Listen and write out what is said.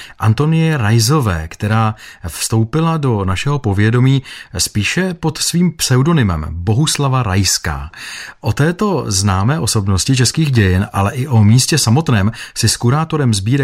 Antonie Rajzové, která vstoupila do našeho povědomí spíše pod svým pseudonymem Bohuslava Rajská. O této známé osobnosti českých dějin, ale i o místě samotném si s kurátorem sbírek